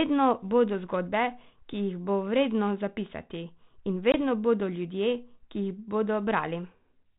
"Vedno bodo zgodbe, ki jih bo vredno zapisati, in vedno bodo ljudje, ki jih bodo brali.